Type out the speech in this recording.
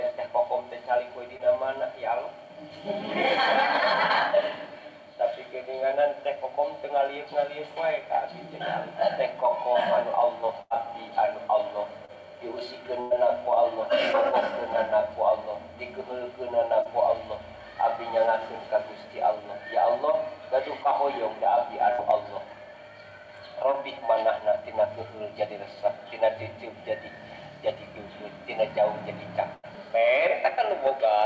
teh teh kokom teh calikui dina mana ya Allah tapi keninganan teh kokom tengah ngaliuk ngaliuk wae kak. teh kokom anu Allah abdi anu Allah diusikeunana aku Allah kokom dikokomkeunana aku Allah digemeulkeunana aku Allah abdi nyalakeun ka Allah ya Allah gaduh kahoyong da ya abdi anu lebih manahna tina kuhul jadi resep tina cucup jadi jadi gugur tina jauh jadi cakar men akan lu bogana